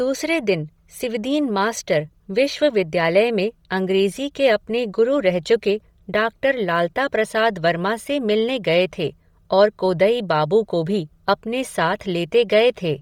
दूसरे दिन, सिवदीन मास्टर, विश्वविद्यालय में, अंग्रेज़ी के अपने गुरु रह चुके, डाक्टर लालता प्रसाद वर्मा से मिलने गये थे, और कोदई बाबू को भी अपने साथ लेते गये थे